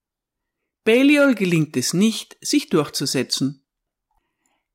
Balliol gelingt es nicht, sich durchzusetzen.